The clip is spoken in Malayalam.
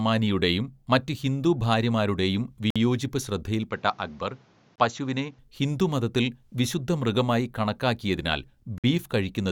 സമാനിയുടെയും മറ്റ് ഹിന്ദു ഭാര്യമാരുടെയും വിയോജിപ്പ് ശ്രദ്ധയിൽപ്പെട്ട അക്ബർ പശുവിനെ ഹിന്ദു മതത്തിൽ വിശുദ്ധ മൃഗമായി കണക്കാക്കിയതിനാൽ ബീഫ് കഴിക്കുന്നത്